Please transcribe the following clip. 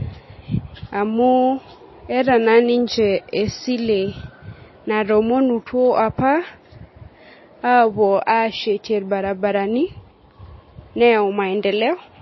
amuu eeta na ninye esile natoomonutuo apa apuo ashetie irbaribarani neyau maendeleo